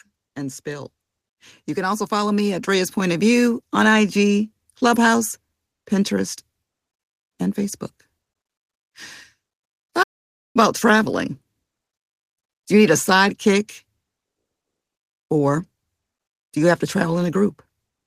and Spill. You can also follow me at Drea's Point of View on IG, Clubhouse, Pinterest, and Facebook. How about traveling? Do you need a sidekick? Or do you have to travel in a group?